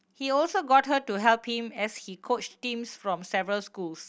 he also got her to help him as he coached teams from several schools